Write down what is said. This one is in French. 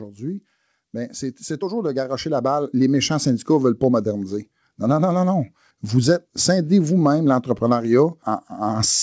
aujourd'hui, ben, c'est toujours de garrocher la balle. Les méchants syndicats veulent pas moderniser. Non, non, non, non, non. Vous êtes scindez vous-même l'entrepreneuriat en, en